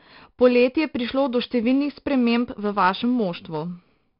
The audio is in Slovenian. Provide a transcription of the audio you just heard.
Poleti je prišlo do številnih sprememb v vašem moštvu.